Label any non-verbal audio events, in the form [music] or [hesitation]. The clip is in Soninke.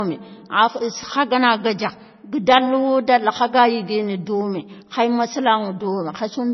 [hesitation] kha gana gueudja ga dalawo dala khaga yiguéné domé, khayi massalaŋa domé kha